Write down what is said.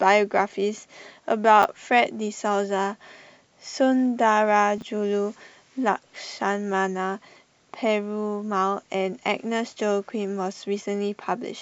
biographies about Fred De Souza Sundarajulu Lakshmana Perumal and Agnes Joaquim was recently published